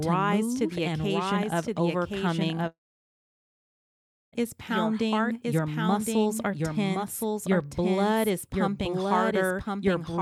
to move and rise to the occasion of overcoming is pounding, your muscles are tense, your blood is pumping harder, your